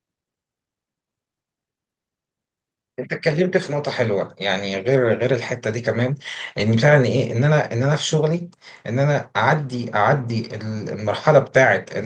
انت اتكلمت في نقطة حلوة يعني غير غير الحتة دي كمان ان فعلا ايه ان انا ان انا في شغلي ان انا اعدي اعدي المرحلة بتاعت ان